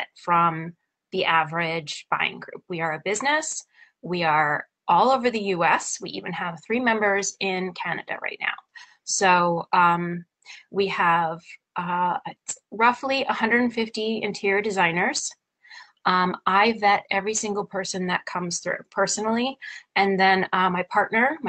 from the average buying group. We are a business. We are all over the US. We even have three members in Canada right now. So um, we have uh, roughly 150 interior designers. Um, I vet every single person that comes through personally. And then uh, my partner, my